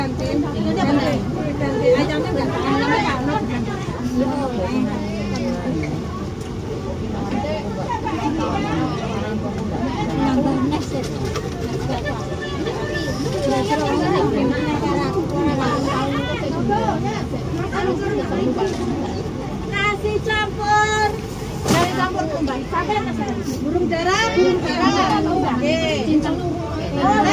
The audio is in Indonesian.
Tahu guna enggak burung darah, burung darah. Oke. Nah, nah,